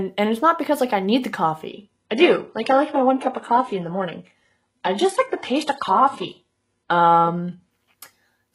and and it's not because like I need the coffee. I do. Like I like my one cup of coffee in the morning. I just like the taste of coffee. Um